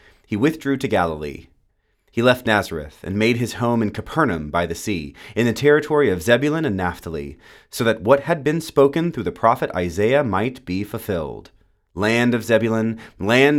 he withdrew to Galilee. He left Nazareth and made his home in Capernaum by the sea, in the territory of Zebulun and Naphtali, so that what had been spoken through the prophet Isaiah might be fulfilled. Land of Zebulun, land